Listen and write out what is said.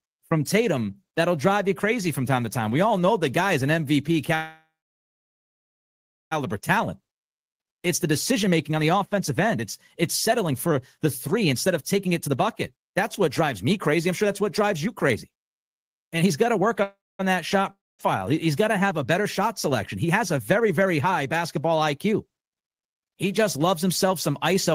from Tatum that'll drive you crazy from time to time. We all know the guy is an MVP caliber talent. It's the decision making on the offensive end. It's it's settling for the three instead of taking it to the bucket. That's what drives me crazy. I'm sure that's what drives you crazy. And he's got to work on that shot profile. He's got to have a better shot selection. He has a very, very high basketball IQ. He just loves himself some ISO